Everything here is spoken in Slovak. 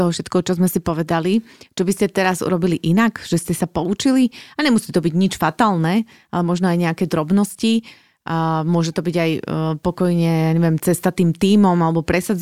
toho všetko, čo sme si povedali, čo by ste teraz urobili inak, že ste sa poučili a nemusí to byť nič fatálne, ale možno aj nejaké drobnosti. A môže to byť aj e, pokojne, ja neviem, cesta tým týmom alebo